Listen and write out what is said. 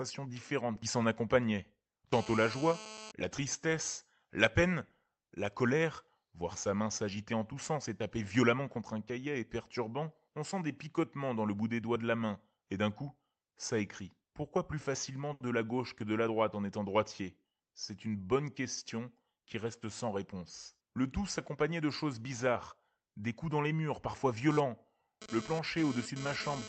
différentes qui s'en accompagnaient. Tantôt la joie, la tristesse, la peine, la colère, voir sa main s'agiter en tous sens et taper violemment contre un cahier est perturbant, on sent des picotements dans le bout des doigts de la main, et d'un coup, ça écrit. Pourquoi plus facilement de la gauche que de la droite en étant droitier C'est une bonne question qui reste sans réponse. Le tout s'accompagnait de choses bizarres, des coups dans les murs, parfois violents, le plancher au-dessus de ma chambre qui